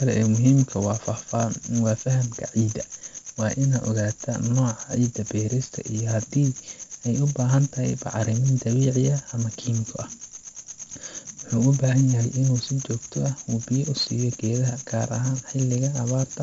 kale ee muhiimka ah waa fahamka ciidda waa in uu ogaadaa nooca ciidda beertiisa, iyo haddii ay u baahan tahay bacriminta dabiiciga ah ama kiimiko ah. Wuxuu u baahan yahay inuu si joogto ah u biyo siiyo geedaha, gaar ahaan xiliga abaarta